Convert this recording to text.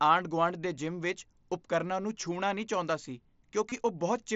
ਆਂਢ ਗੁਆਂਢ ਦੇ ਜਿਮ ਵਿੱਚ ਉਪਕਰਨ ਾਂ ਨੂੰ ਛੂਹਣਾ ਨਹੀਂ ਚਾਹੁੰਦਾ ਸੀ ਕਿਉਂਕਿ ਉਹ ਬਹੁਤ ਚਿਪ